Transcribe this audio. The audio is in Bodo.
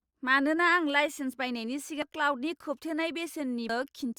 मानोना आं लाइसेन्स बायनायनि सिगां क्लाउडनि खोबथेनाय बेसेननि आंनो